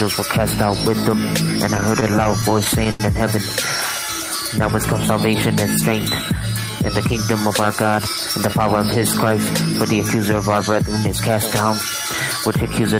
angels were cast out with him. And I heard a loud voice saying in heaven, Now has come salvation and strength, and the kingdom of our God, and the power of his Christ. For the accuser of our brethren is cast down, which accuseth